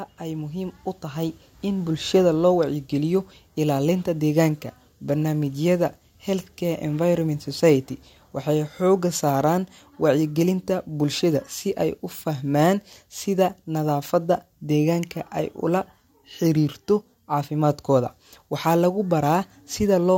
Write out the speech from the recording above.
ay muhiim u tahay in bulshada loo wacyigeliyo ilaalinta deegaanka. Barnaamijyada healthcare environment society waxay xooga saaraan wacyigelinta bulshada si ay u fahmaan sida nadaafadda deegaanka ay ula xiriirto caafimaadkooda. Waxaa lagu baraa sida loo